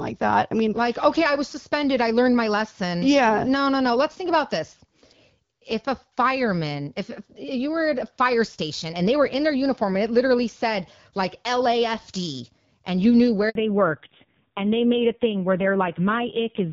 like that? I mean, like, okay, I was suspended. I learned my lesson. Yeah. No, no, no. Let's think about this if a fireman, if you were at a fire station and they were in their uniform and it literally said like LAFD and you knew where they worked and they made a thing where they're like my ick is